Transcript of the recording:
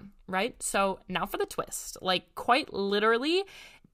right? So, now for the twist. Like, quite literally,